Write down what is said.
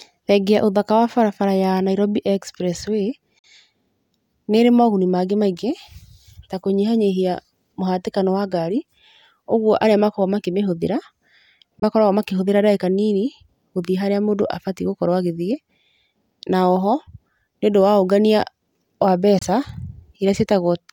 Thengia wa ũthaka wa barabara ya Nairobi Expressway, nĩ ĩrĩ moguni mangĩ maingĩ, ta kũnyihanyihia mũhatĩkano wa ngaari, ũguo arĩa makoragwo makĩmĩhũthĩra, nĩ makoragwo makĩhũthĩra ndagĩka nini, gũthiĩ harĩa mũndũ abatie gũkorwo agĩthiĩ. Na oho, nĩ ũndũ wa ũngania wa mbeca, iria ciĩtagwo